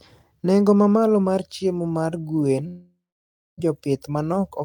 Nengo mamalo mar chiemo mar gwen jopith manok